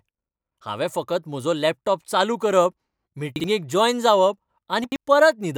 हांवें फकत म्हजो लॅपटॉप चालू करप, मिटींगेक जॉयन जावप आनी परत न्हिदप.